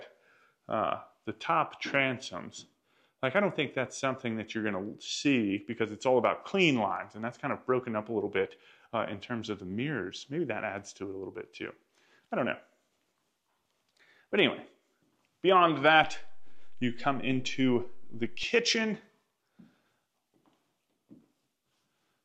uh, the top transoms. Like I don't think that's something that you're going to see because it's all about clean lines, and that's kind of broken up a little bit uh, in terms of the mirrors, maybe that adds to it a little bit too. I don't know. But anyway, beyond that, you come into the kitchen.